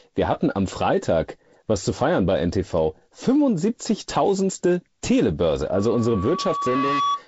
wir hatten am Freitag was zu feiern bei NTV. 75.000. Telebörse, also unsere Wirtschaftssendung